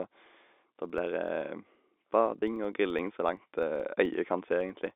der blir bading og grilling så langt øyet kan se, egentlig.